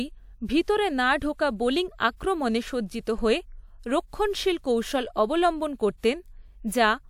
ভিতরে না ঢোকা বোলিং আক্রমণে সজ্জিত হয়ে রক্ষণশীল কৌশল অবলম্বন করতেন যা